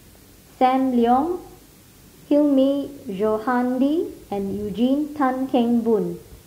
Sam Leong Hilmi Johandi and Eugene Tan Kheng Boon